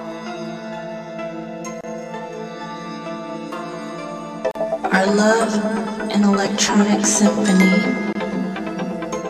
Our love an electronic symphony